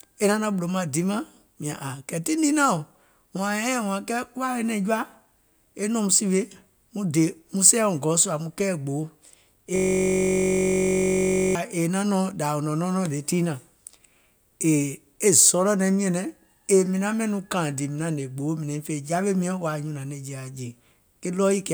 è naŋ naȧŋ ɓùlò maŋ di màŋ, mìàŋ. kɛ̀ tiŋ nii naȧŋ yò, yèè wȧȧŋ ɛ̀ɛŋ, kɛɛ kuwà weè nɛ̀ŋ jɔa e nɔ̀um sìwè muŋ dè muŋ sɛɛ̀ wɔŋ gɔ sùȧ muŋ kɛɛ̀ gboo, yèè taai yèè è naŋ nɔ̀ŋ dàà hɔ̀nɔ̀ɔ̀ nɔɔnɔŋ le tiinȧŋ, yèè e zɔlɔ̀ naim nyɛ̀nɛ̀ŋ yèè mìŋ ɓɛìŋ nɔŋ kȧȧìŋ dìì mìŋ naŋ hnè gboo yèè mìŋ naiŋ fè jawè miɔ̀ŋ wèè aŋ nyùnȧŋ nɛ̀ŋje aŋ jè, ke ɗɔɔ yii